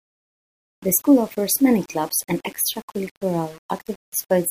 The school offers many clubs and extracurricular activities for its